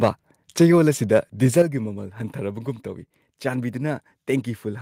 ꯆꯌꯣꯜ ꯑꯁꯤꯗ ꯗꯤꯖꯜꯒꯤ ꯃꯃꯜ ꯍꯟꯊꯔꯕꯒꯨꯝ ꯇꯧꯋꯤ꯫ ꯆꯥꯟꯕꯤꯗꯨꯅ ꯇꯦꯡꯀꯤ ꯐꯨꯜ